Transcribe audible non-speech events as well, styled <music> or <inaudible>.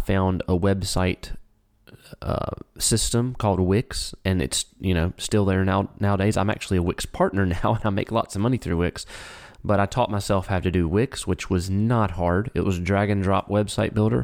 found a website uh, system called Wix, and it's you know still there now nowadays. I'm actually a Wix partner <laughs> now, and I make lots of money through Wix. But I taught myself how to do Wix, which was not hard. It was drag and drop website builder.